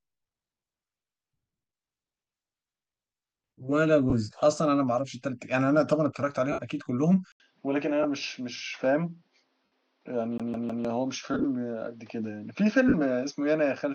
ولا جزء اصلا انا ما اعرفش التالت يعني انا طبعا اتفرجت عليهم اكيد كلهم ولكن انا مش مش فاهم يعني هو مش فيلم قد كده يعني في فيلم اسمه يانا يا خالتي بتاع